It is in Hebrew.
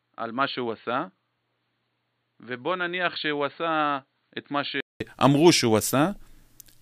על מה שהוא עשה, ובוא נניח שהוא עשה את מה שאמרו שהוא עשה,